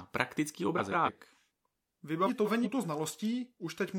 praktický obrázek. Vybavení touto znalostí už teď